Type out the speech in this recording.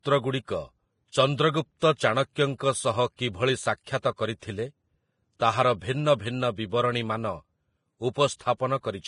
ସୂତ୍ରଗୁଡ଼ିକ ଚନ୍ଦ୍ରଗୁପ୍ତ ଚାଣକ୍ୟଙ୍କ ସହ କିଭଳି ସାକ୍ଷାତ କରିଥିଲେ ତାହାର ଭିନ୍ନ ଭିନ୍ନ ବିବରଣୀମାନ ଉପସ୍ଥାପନ